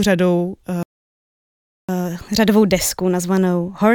řadou, uh, řadovou desku nazvanou